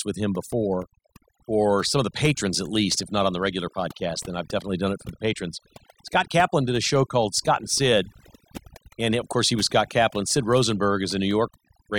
with him before for some of the patrons, at least, if not on the regular podcast, then I've definitely done it for the patrons. Scott Kaplan did a show called Scott and Sid. And of course, he was Scott Kaplan. Sid Rosenberg is a New York